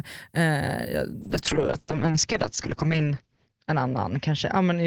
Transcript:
eh, jag, jag, tror att de önskade att det skulle komma in en annan kanske, ja men